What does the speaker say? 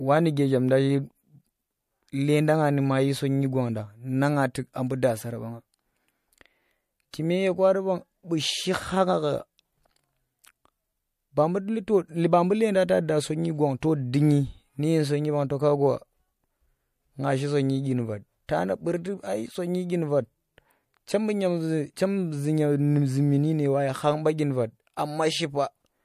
wa nuke zhamnda nleedan nu mayi sonyi gwanda na nga tuk abu daasar bange kume ye kwaari bang buu shi khagha nga gha buu leeda ta da sonyi gwan to dudyi nu dyi sonyi ban to ka gwa washi sonyi dyi Vat tana burti ci sonyi dyin vat chem ze chem zuni nune sonyi kha ba dyi vat